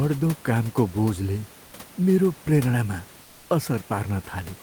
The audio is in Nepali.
बढ्दो कामको बोझले मेरो प्रेरणामा असर पार्न थालेको